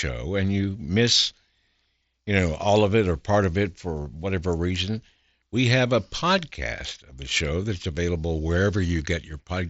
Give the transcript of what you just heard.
show and you miss, you know, all of it or part of it for whatever reason, we have a podcast of the show that's available wherever you get your